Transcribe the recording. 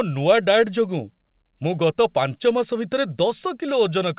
ନୂଆ ଡାଏଟ୍ ଯୋଗୁଁ ମୁଁ ଗତ ପାଞ୍ଚ ମାସ ଭିତରେ ଦଶ କିଲୋ ଓଜନ